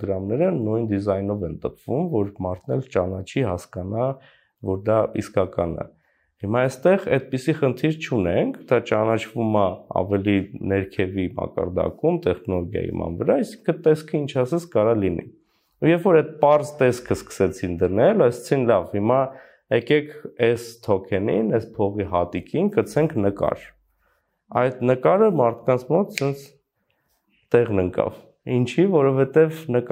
դրամները նույն դիզայնով են տպվում, որ մարդն էլ ճանաչի, հասկանա, որ դա իսկականն է։ Հիմա այստեղ այդպիսի խնդիր չունենք, դա ճանաչվում է ավելի ներքևի մակարդակում տեխնոլոգիայի ման վրա, այսինքն տեսքը ինչ ասես կարա լինի։ Ու երբ որ այդ parse տեսքը սկսեցին դնել, ասեցին լավ, հիմա եկեք այս token-ին, այս փողի հատիկին գցենք նկար այդ նկարը մարդկանց մոտ ցենց տեղն ընկավ։ Ինչի, որովհետև նկարը